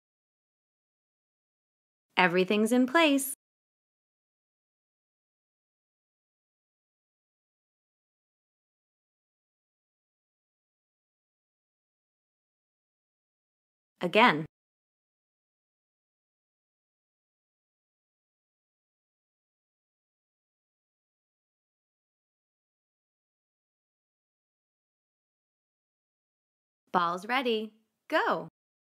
Everything's in place. again Ball's ready. Go.